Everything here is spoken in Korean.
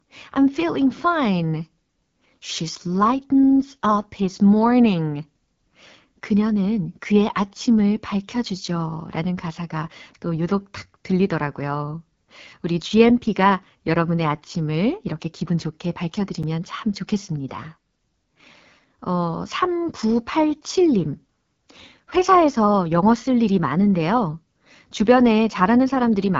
I'm feeling fine. She lightens up his morning. 그녀는 그의 아침을 밝혀주죠. 라는 가사가 또 유독 탁 들리더라고요. 우리 GMP가 여러분의 아침을 이렇게 기분 좋게 밝혀드리면 참 좋겠습니다. 어, 3987님. 회사에서 영어 쓸 일이 많은데요. 주변에 잘하는 사람들이